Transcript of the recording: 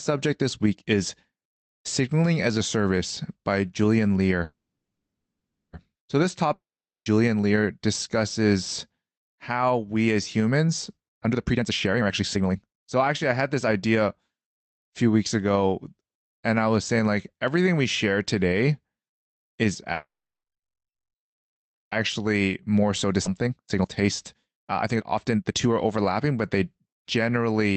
subject this week is Signaling as a Service by Julian Lehr. So, this topic Julian Lehr discusses how we as humans, under the pretense of sharing, are actually signaling. So, actually, I had this idea a few weeks ago, and I was saying, like, everything we share today is actually more so to something, signal taste. Uh, I think often the two are overlapping, but they generally